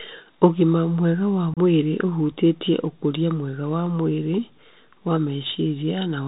Ũgima mwega wa mwĩrĩ ũhutĩtie ũkũria mwega wa mwĩrĩ, wa meciria, na